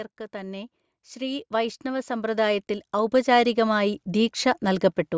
തന്നെ ശ്രീ വൈഷ്ണവ സമ്പ്രദായത്തിൽ ഔപചാരികമായി ദീക്ഷ നല്‍കപ്പെട്ടു.